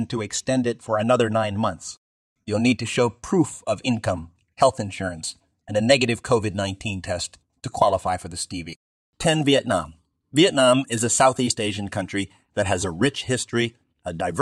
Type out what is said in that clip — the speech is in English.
to extend it for another nine months. You'll need to show proof of income, health insurance, and a negative COVID 19 test to qualify for the Stevie. 10. Vietnam. Vietnam is a Southeast Asian country that has a rich history, a diverse